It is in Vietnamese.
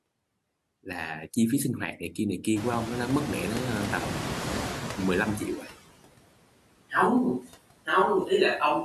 là chi phí sinh hoạt này kia này kia của ông nó đã mất mẹ nó tầm 15 triệu rồi không không ý là ông